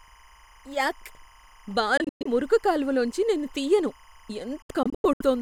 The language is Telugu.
యాక్, బాల్ని మురుగు కాలువ లోంచి నేను తియ్యను. ఎంత కంపు కొడుతోందో.